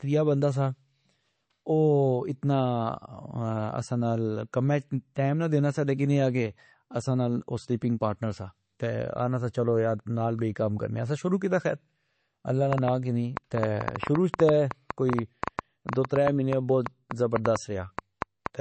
تریا بندا سا او اتنا اسا نال کمہچ ٹئم نے دینا سا ۔اسا نال او سلیپنگ پارٹنر سا آنا سا چلو نال بئی کم کرنے آ ۔اسا شروع کیتا خیر اللہ نا نام کنی ۔شروع اچ تہ کوئی دو ترہ مہینے بوت زبردست ریا ۔تہ